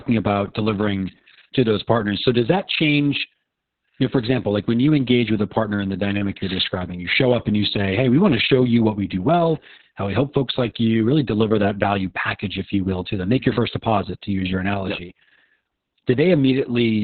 about delivering to those partners. So does that change? you know for example like when you engage with a partner in the dynamic you're describing you show up and you say hey we want to show you what we do well how we help folks like you really deliver that value package if you will to them make your first deposit to use your analogy yep. do they immediately